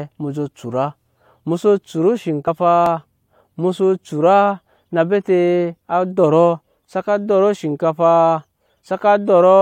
mu je cura mu so cura oshinkafaa mu so cura na bete à dɔrɔ saka dɔrɔ oshinkafaa saka dɔrɔ